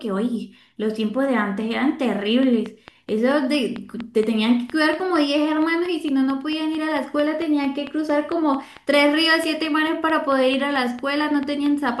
oye, los tiempos de antes eran terribles. Eso de, te tenían que cuidar como 10 hermanos y si no, no podían ir a la escuela, tenían que cruzar como tres ríos, siete mares para poder ir a la escuela. No tenían